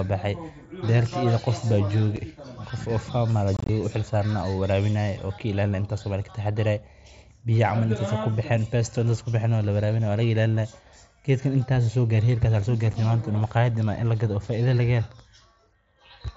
waa lagadi faida ayaa laga